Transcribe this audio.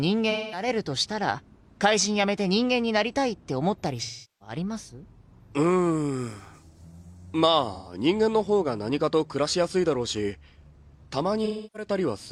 人間れるとしたら怪人やめて人間になりたいって思ったりしりますうーんまあ人間の方が何かと暮らしやすいだろうしたまにたりはす